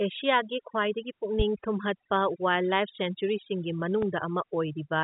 ꯑꯦꯁꯤꯌꯥꯒꯤ ꯈ꯭ꯋꯥꯏꯗꯒꯤ ꯄꯨꯛꯅꯤꯡ ꯊꯨꯝꯍꯠꯄ ꯋꯥꯏꯜꯂꯥꯏꯐ ꯁꯦꯡꯆꯨꯋꯦꯔꯤꯁꯤꯡꯒꯤ ꯃꯅꯨꯡꯗ ꯑꯃ ꯑꯣꯏꯔꯤꯕ